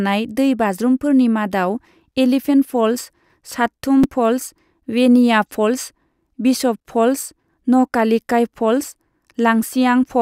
दै बाज्रुमफोरनि मादाव Elephant Falls, Shadthum Falls, Weinia Falls, Bishop Falls, Nohkalikai Falls, Langshiang